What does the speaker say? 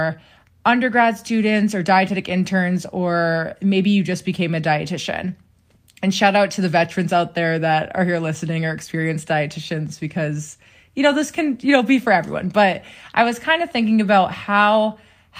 undergrad students or dietetic interns, or maybe you just became a dietitian. And shout out to the veterans out there that are here listening or experienced dietitians because you know this can you know be for everyone. But I was kind of thinking about how